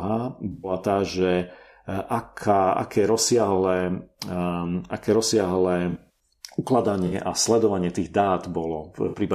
druhá, bola tá, že aká, aké rozsiahle, ehm, aké rozsiahle ukladanie a sledovanie tých dát bolo v prípade